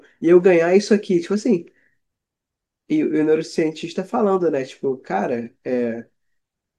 e eu ganhar isso aqui. Tipo assim. E o e o neurocientista falando, né? Tipo, cara, é,